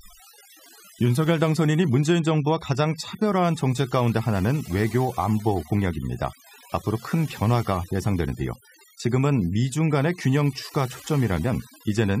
윤석열 당선인이 문재인 정부와 가장 차별화한 정책 가운데 하나는 외교 안보 공약입니다. 앞으로 큰 변화가 예상되는데요. 지금은 미중 간의 균형 추가 초점이라면 이제는